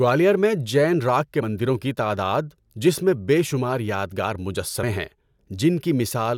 گوالیار میں جین راک کے مندروں کی تعداد، جس میں بے شمار یادگار مجسمے ہیں، جن کی مثال